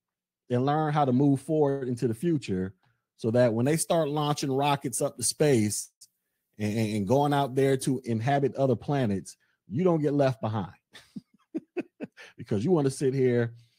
and learn how to move forward into the future so that when they start launching rockets up to space and, and going out there to inhabit other planets, you don't get left behind. because you want to sit here